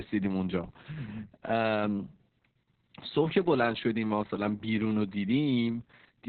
رسیدیم اونجا صبح که بلند شدیم و مثلا بیرون رو دیدیم